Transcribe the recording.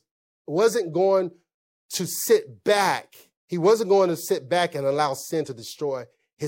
wasn't going to sit back. He wasn't going to sit back and allow sin to destroy his